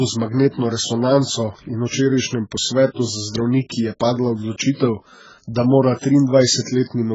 z magnetno resonanco in včerajšnjem posvetu z zdravniki je padla odločitev, da mora triindvajsetletni